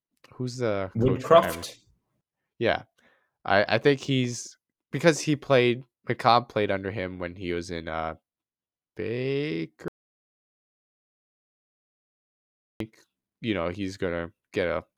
who's the Woodcroft? Yeah, I I think he's because he played McCobb played under him when he was in uh Bakersfield. think you know he's gonna get a